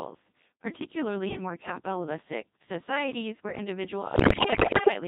particularly in more capitalistic societies where individual ownership is highly